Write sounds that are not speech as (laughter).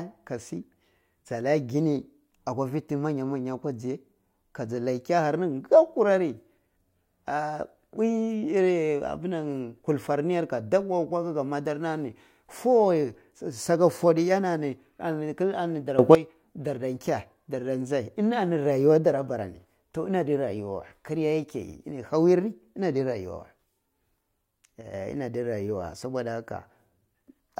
ka si, jalla iya gini akwa vi ti manya manya akwa jiye kaja lai kihya nir ngakurari ah puyi (hesitation) kulfa nir yare ka dabi akwa k aka mada ni, four sotu fotu ya ni ani kil ai dara kwa dar da nkiye da da njai ini ani iri rajuwa ti dar ila bara nit oh ini adi rayuwa kaye yake hawurni ini adi rayuwa wey ek chi adi rajuwa weh soboda haka